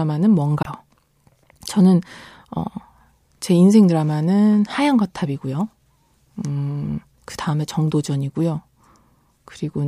드라마는 뭔가요? 저는 어, 제 인생 드라마는 하얀 거탑이고요. 음, 그 다음에 정도전이고요. 그리고는